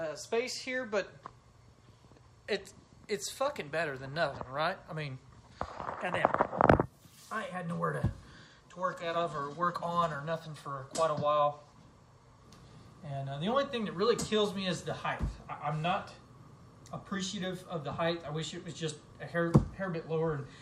uh, space here, but it's, it's fucking better than nothing, right? I mean, goddamn, I ain't had nowhere to, to work out of or work on or nothing for quite a while. And uh, the only thing that really kills me is the height. I I'm not appreciative of the height. I wish it was just a hair, hair bit lower. And